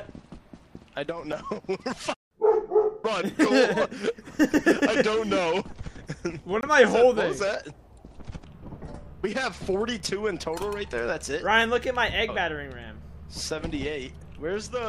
I don't know. Run, go I don't know. What am I Is holding? That, what was that? We have 42 in total right there. That's it. Ryan, look at my egg oh. battering ram. 78. Where's the